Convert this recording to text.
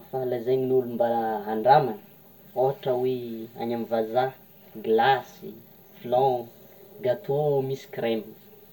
hafa lazaina ny ôlo mba handramany, ohatra hoe: any amin'ny vazaha glace, flan, gâteau misy crème.